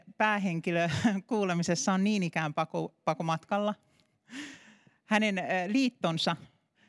päähenkilö kuulemisessa on niin ikään paku, pakomatkalla. Hänen liittonsa